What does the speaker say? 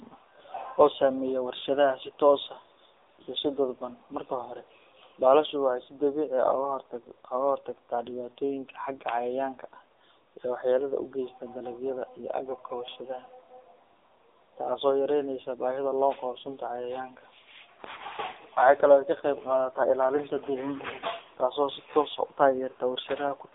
ah oo saameeya warshadaha si toos ah iyo si dadban. Marka hore, balaashu waxay si dabiici ah uga hortagtaa dhibaatooyinka xagga cayayaanka ah ee waxyeellada u geysta dalagyada iyo agabka warshadaha, taasoo yareyneysa baahida loo qabo sunta cayayaanka. Waxaa kale oo ay ka qayb qaadataa ilaalinta deegaanka taasoo si toos ah u taageerta warshadaha ku